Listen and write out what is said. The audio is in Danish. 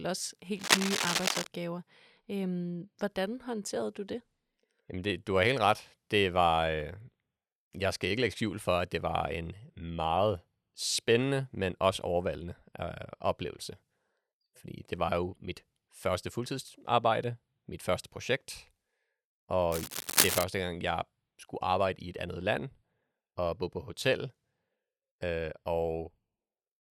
også helt nye arbejdsopgaver. Øh, hvordan håndterede du det? Jamen det, du har helt ret. Det var, øh, jeg skal ikke lægge skjul for, at det var en meget spændende, men også overvældende øh, oplevelse. Fordi det var jo mit første fuldtidsarbejde, mit første projekt, og det er første gang, jeg skulle arbejde i et andet land og bo på hotel. Øh, og